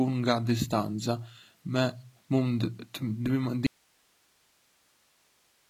punë nga distanca mund të